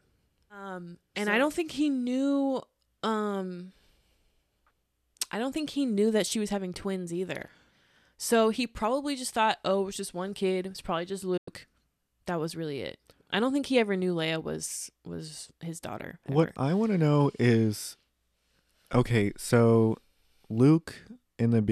Um, and so, I don't think he knew. Um, I don't think he knew that she was having twins either. So he probably just thought, oh, it was just one kid. It's probably just Luke. That was really it. I don't think he ever knew Leia was was his daughter. Ever. What I want to know is, okay, so Luke in the